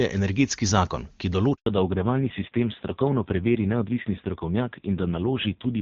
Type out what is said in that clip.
energetski zakon, ki določa, da ogrevalni sistem strokovno preveri neodvisni strokovnjak in da naloži tudi